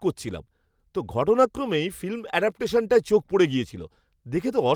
করছিলাম, তো ঘটনাক্রমেই ফিল্ম অ্যাডাপটেশনটায় চোখ পড়ে গেছিল। দেখে তো